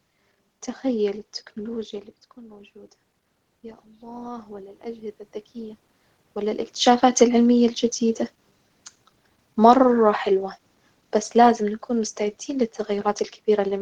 تخيل التكنولوجيا البتكون موجودة، يا الله، وألا الأجهزة الذكية، وألا الاكتشافات العلمية الجديدة مرة حلوة، بس لازم نكون مستعدين للتغيرات الكبيرة اللي